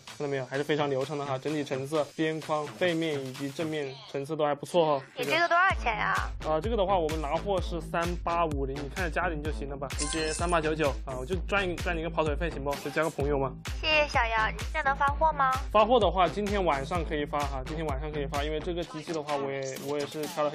看到没有？还是非常流畅的哈，整体成色、边框、背面以及正面成色都还不错哈。你这个多少钱呀？啊，这个的话我们拿货是三八五零，你看着加零就行了吧？直接三八九九啊，我就赚赚你一个跑腿费行不？就交个朋友嘛。谢谢小杨，你现在能发货吗？发货的话，今天晚上可以发哈，今天晚上可以发，因为这个机器的话，我也我也是。挑了